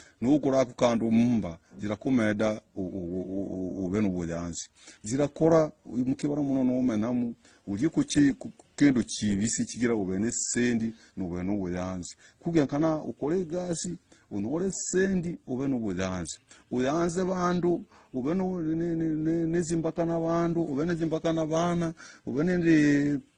no gulaku kanduu mmmbah kirakumendah uv navuyazii zirakorah mkivarah mmnoo nimenya ulikuu chiii kinduuchiivisii chigirah uvizisendii novenevuyazii ku genyekana hukore ul zisendii uvenivunyasii uyaz vanduu uv nazimbaka navanduu uv nazimbaka navanah uv neend